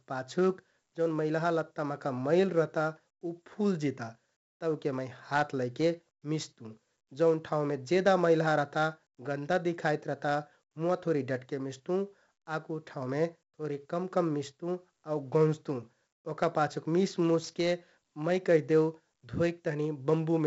पाछुक जौन मैलहा लत्ता महका मैल रहता उ फुल जिता । तौके मै हात लैके मिस्तुँ जौन ठाउँमे जेदा मैलहा रहता, गन्दा दिखाइत रहता हुँवाँ थोरि डटके मिस्तुँ । आकु ठाउँमे थोरि कम कम मिस्तुँ आउ गौंजतुँ । ओहका पाछुक मिसमुसके मै कहिदेउ धोइक तहनि बम्बुमे